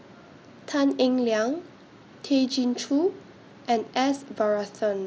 Tan Eng Liang Tay Chin Joo and S Varathan